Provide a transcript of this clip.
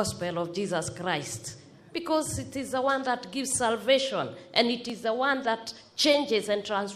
gospel of Jesus Christ because it is the one that gives salvation and it is the one that changes and